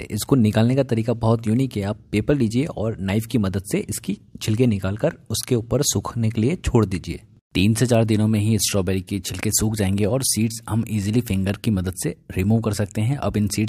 है इसको निकालने का तरीका बहुत यूनिक है आप पेपर लीजिए और नाइफ़ की मदद से इसकी छिलके निकाल कर उसके ऊपर सूखने के लिए छोड़ दीजिए तीन से चार दिनों में ही स्ट्रॉबेरी के छिलके सूख जाएंगे और सीड्स हम इजीली फिंगर की मदद से रिमूव कर सकते हैं अब इन सीड्स